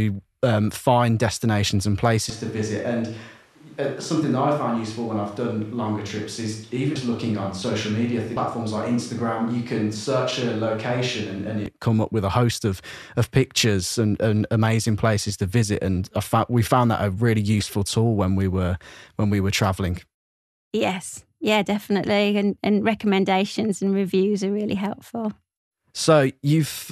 to um, find destinations and places to visit. And uh, something that I found useful when I've done longer trips is even just looking on social media th- platforms like Instagram. You can search a location and, and it come up with a host of of pictures and, and amazing places to visit. And fa- we found that a really useful tool when we were when we were traveling. Yes, yeah, definitely, and and recommendations and reviews are really helpful. So you've